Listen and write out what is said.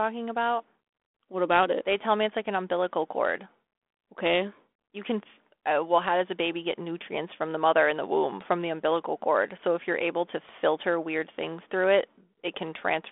talking about? What about it? They tell me it's like an umbilical cord. Okay. You can, uh, well, how does a baby get nutrients from the mother in the womb? From the umbilical cord. So if you're able to filter weird things through it, it can transfer